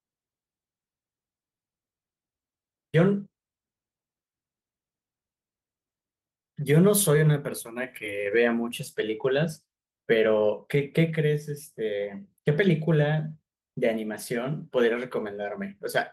Yo, Yo no soy una persona que vea muchas películas, pero ¿qué, qué crees, este, qué película de animación podrías recomendarme? O sea,